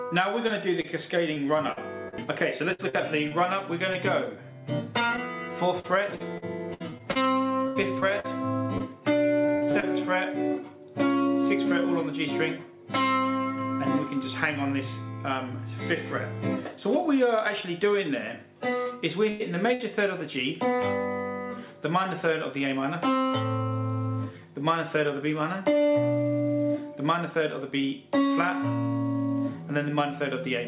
Now we're going to do the cascading run up. Okay, so let's look at the run up. We're going to go 4th fret, 5th fret, 7th fret, 6th fret all on the G string, and we can just hang on this 5th um, fret. So what we are actually doing there is we're hitting the major third of the G, the minor third of the A minor, the minor third of the B minor, the minor third of the B flat, and then the minor third of the A